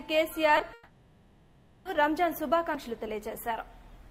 కేసీఆర్ రంజాన్ శుభాకాంక్షలు తెలియజేశారు